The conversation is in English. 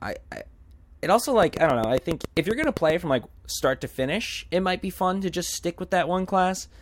I, I it also like I don't know. I think if you're gonna play from like start to finish, it might be fun to just stick with that one class.